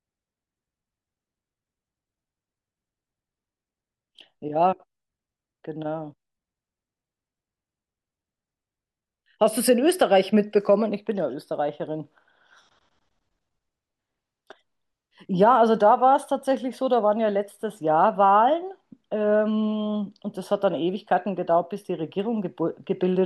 Ja, genau. Hast du es in Österreich mitbekommen? Ich bin ja Österreicherin. Ja, also da war es tatsächlich so, da waren ja letztes Jahr Wahlen ähm, und das hat dann Ewigkeiten gedauert, bis die Regierung gebu- gebildet